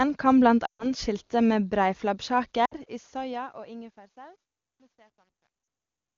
kan blant annet skilte med breiflabbkjaker i soya- og ingefærsaus med sesamfrø.